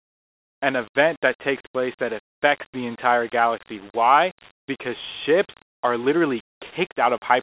an event that takes place that affects the entire galaxy. Why? Because ships are literally kicked out of